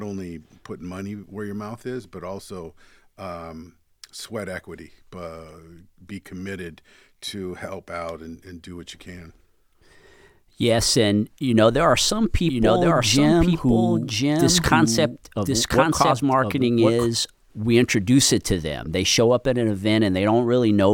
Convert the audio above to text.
only put money where your mouth is, but also um, sweat equity. Uh, be committed to help out and, and do what you can. Yes, and you know there are some people, Jim, who this concept of what cause marketing is, we introduce it to them. They show up at an event and they don't really know